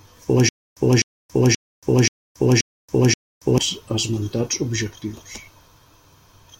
La els esmentats objectius.